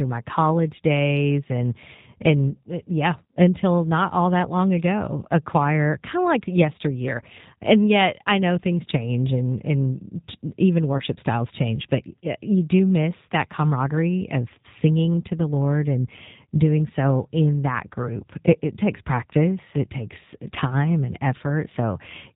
through my college days and and uh, yeah, until not all that long ago acquire kind of like yesteryear. And yet I know things change and, and even worship styles change, but you do miss that camaraderie of singing to the Lord and doing so in that group. It, it takes practice, it takes time and effort. So,